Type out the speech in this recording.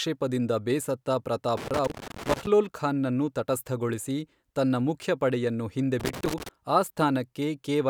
ಆಕ್ಷೇಪದಿಂದ ಬೇಸತ್ತ ಪ್ರತಾಪ್ ರಾವ್, ಬಹ್ಲೋಲ್ ಖಾನ್ ನನ್ನು ತಟಸ್ಥಗೊಳಿಸಿ, ತನ್ನ ಮುಖ್ಯ ಪಡೆಯನ್ನು ಹಿಂದೆ ಬಿಟ್ಟು ,ಆ ಸ್ಥಾನಕ್ಕೆ ಕೇವಲ